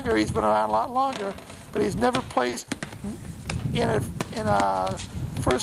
he's been around a lot longer, but he's never placed in a, in a first,